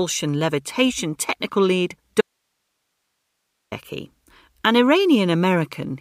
propulsion levitation technical lead, Sadeghi. An Iranian American,